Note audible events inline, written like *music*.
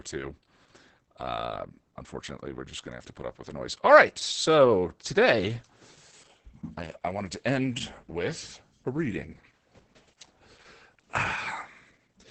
to, uh, unfortunately, we're just going to have to put up with the noise. All right, so today I, I wanted to end with a reading. *sighs*